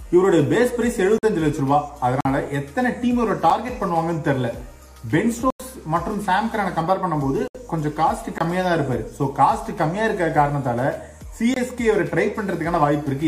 இவருடைய base price எழுபத்தஞ்சு லட்ச ரூபா அதனால எத்தனை டீம் இவரை டார்கெட் பண்ணுவாங்கன்னு தெரில பென் ஸ்டோக்ஸ் மற்றும் சாம் கரனை கம்பேர் பண்ணும்போது கொஞ்சம் காஸ்ட் கம்மியாக தான் இருப்பார் ஸோ காஸ்ட் கம்மியாக இருக்கிற காரணத்தால் சிஎஸ்கே அவரை ட்ரை பண்ணுறதுக்கான வாய்ப்பு இருக்குது